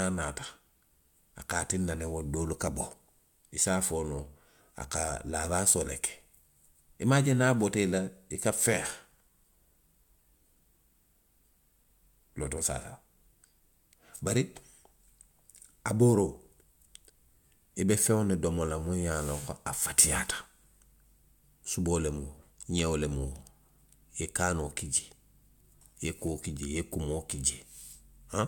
niŋ a naata, a ka a tinna wo doolu ka bo. i se a fo noo a ka laawaasoo le ke. I maŋ a je niŋ a bota i la, i ka feexi. Lootoo saasaa, bari. a booroo. i be feŋo le domo la muŋ ye a loŋ ko a fatiyaata, suboo lemu woo, ňeo lemu woo, i ye kaanoo ki jee, i ye koo ki jee. i ye kumoo ki jee, aŋ.